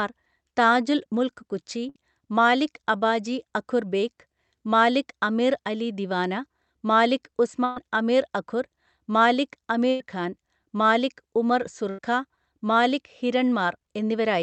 താജുൽ മുൽക് കുച്ചി, മാലിക് അബാജി അഖുർ ബേക്ക്, മാലിക് അമീർ അലി ദിവാന, മാലിക് ഉസ്മാൻ അമീർ അഖുർ, മാലിക് അമീർ ഖാൻ, മാലിക് ഉമർ സുർഖ, മാലിക് ഹിരൺമാർ എന്നിവരായിരുന്നു.